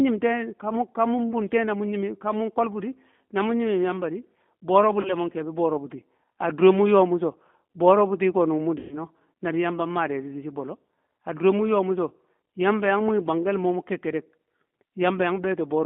nyim tekamu kamu nbunte ka mun kol bu di, na mun nyim nyim, yamba di, boro bulle mo nkebi boro buti a dure mun yo mu so boro buti konung mu di ē, na di yamba maa de di, di shi bolo, a dure yo mu so yamba yang wmi bwang kel mo mu kekkedek yamba yang biyo to boro